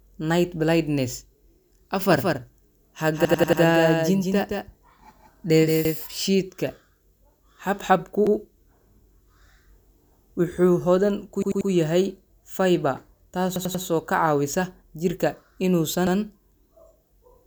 night blindness. afar; Hagaajinta Dheefshiidka – Xabxabku wuxuu hodan ku yahay fiber, taasoo ka caawisa jirka inuu